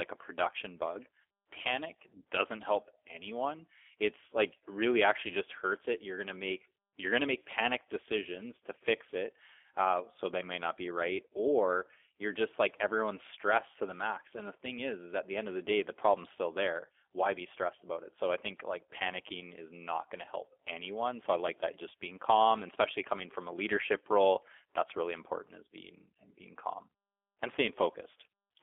like a production bug, panic doesn't help anyone. It's like really actually just hurts it. You're going to make you're going to make panic decisions to fix it. Uh, so they may not be right. Or you're just like everyone's stressed to the max. And the thing is, is at the end of the day, the problem's still there. Why be stressed about it? So I think like panicking is not going to help anyone. So I like that just being calm, and especially coming from a leadership role. That's really important is being being calm and staying focused.